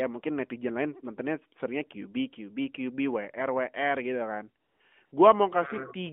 mungkin netizen lain nontonnya seringnya QB QB QB WR WR gitu kan. Gue mau kasih hmm.